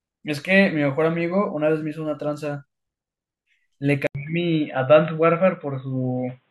Es que mi mejor amigo una vez me hizo una tranza, le cambié mi Advanced Warfare por su,